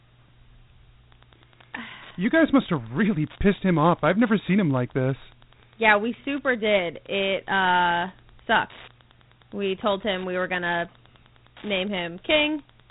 You guys must have really pissed him off. I've never seen him like this. Yeah, we super did. It uh sucked. We told him we were gonna name him king,